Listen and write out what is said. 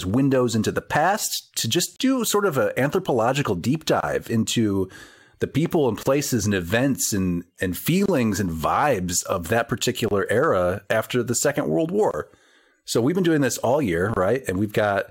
windows into the past to just do sort of an anthropological deep dive into the people and places and events and, and feelings and vibes of that particular era after the Second World War. So we've been doing this all year, right? And we've got,